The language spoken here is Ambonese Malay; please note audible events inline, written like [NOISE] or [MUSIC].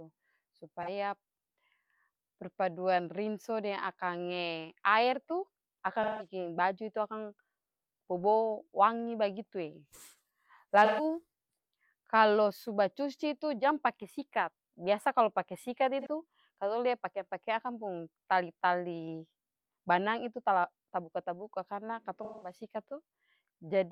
supaya, akange aer tuh akang biking baju tuh akang bobo wangi bagitue. [NOISE] lalu kalu su bacuci tuh jang pake sikat, biasa kalu pake sikat itu katong lia pakeang-pakeang akang pung tali-tali banang itu tala-tabuka tabuka karna katong basikat to. Jadi